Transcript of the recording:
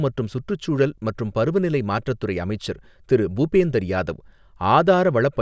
சுற்றுச்சூழல் மற்றும் பருவநிலை மாற்றத் துறை அமைச்சர் திரு பூபேந்தர் யாதவ் ஆதார வளப்